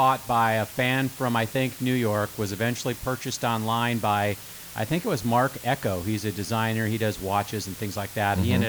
caught by a fan from I think New York was eventually purchased online by I think it was Marc Ecko. He's a designer. He does watches and things like that. Mm-hmm. He ended